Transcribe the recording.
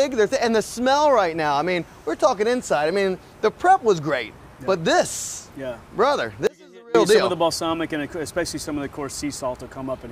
they're th and the smell right now. I mean, we're talking inside. I mean, the prep was great. But this, yeah, brother, this real deal. Some of the balsamic and especially some of the coarse sea salt will come up and